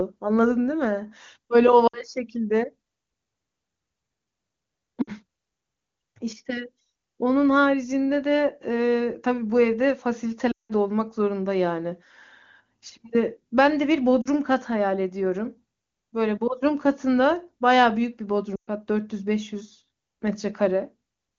Anladın değil mi? Böyle oval şekilde. İşte onun haricinde de e, tabii bu evde fasiliteler de olmak zorunda yani. Şimdi ben de bir bodrum kat hayal ediyorum. Böyle bodrum katında bayağı büyük bir bodrum kat 400-500 metrekare.